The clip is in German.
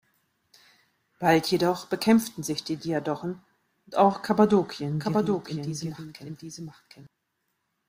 Bald jedoch bekämpften sich die Diadochen und auch Kappadokien geriet in diese Machtkämpfe.